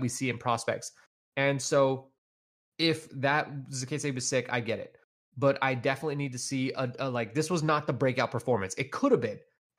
we see in prospects. And so if was the case, he was sick, I get it. But I definitely need to see a, a like, this was not the breakout performance. It could have been,